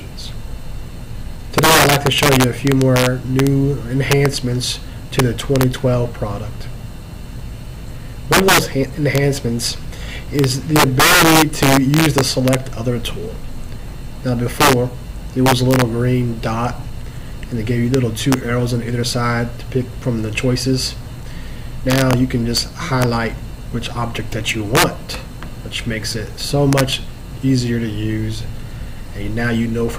Today I'd like to show you a few more new enhancements to the 2012 product. One of those enhancements is the ability to use the select other tool. Now before, it was a little green dot and it gave you little two arrows on either side to pick from the choices. Now you can just highlight which object that you want, which makes it so much easier to use, and now you know for